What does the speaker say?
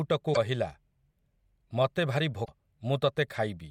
କେଉଟକୁ କହିଲା, ମତେ ଭାରି ମୁଁ ତତେ ଖାଇବି ।